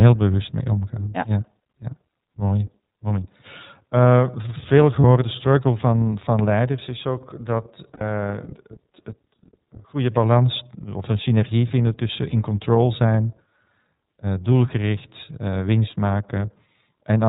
heel bewust mee omgaan. Ja. Ja. Mooi, mooi. veel gehoorde struggle van, van leiders is ook dat het, het goede balans of een synergie vinden tussen in control zijn eh, doelgericht eh, winst maken. En